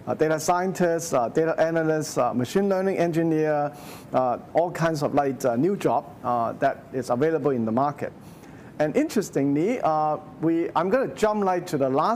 uh, data scientists, uh, data analysts, uh, machine learning engineer, all kinds of like new job that is available in the market. And interestingly, uh, we, I'm going to jump right to the last